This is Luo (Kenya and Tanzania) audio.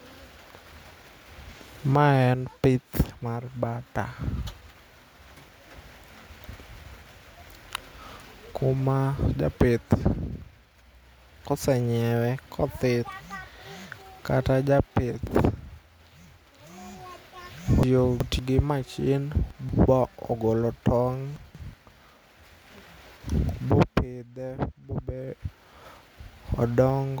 Ma en pith mar bata. Kuma japith kosenyiewe kothin kata japith otio gi machine bo ogolo tong' bopidhe bobe odongo